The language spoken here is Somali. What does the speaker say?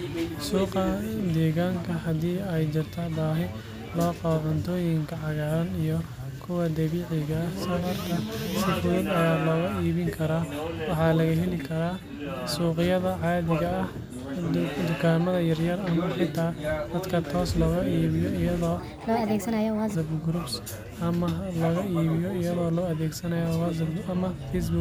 Suuqa deegaanka, haddii ay jirto baahi loo qabo cuntooyinka cagaaran iyo kuwa dabiiciga ah, salaarka si fudud ayaa looga iibin karaa. Waxaa laga heli karaa suuqyada caadiga ah, dukaamada yar yar, ama xitaa dadka toos loogaga iibiyo iyadoo la adeegsanayo WhatsApp groups ama Facebook